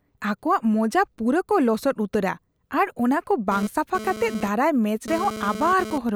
ᱟᱠᱚᱣᱟᱜ ᱢᱳᱡᱟ ᱯᱩᱨᱟᱹ ᱠᱚ ᱞᱚᱥᱚᱫ ᱩᱛᱟᱹᱨᱟ ᱟᱨ ᱚᱱᱟᱠᱚ ᱵᱟᱝ ᱥᱟᱯᱷᱟ ᱠᱟᱛᱮᱫ ᱫᱟᱨᱟᱭ ᱢᱮᱪ ᱨᱮᱦᱚ ᱟᱵᱟᱨ ᱠᱚ